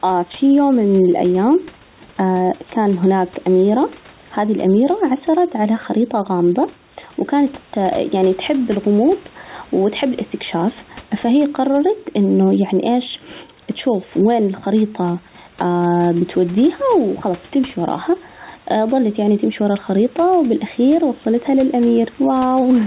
بشيء يوم من الأيام، كان هناك أميرة، هذه الأميرة عثرت على خريطة غامضة، وكانت يعني تحب الغموض وتحب الإستكشاف، فهي قررت إنه يعني إيش تشوف وين الخريطة بتوديها وخلاص بتمشي وراها، ضلت يعني تمشي ورا الخريطة، وبالآخير وصلتها للأمير، واو!